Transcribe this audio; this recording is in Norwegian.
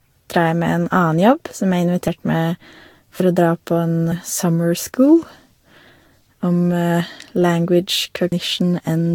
drar jeg med en annen jobb som jeg er invitert med for å dra på en summer school om language, cognition and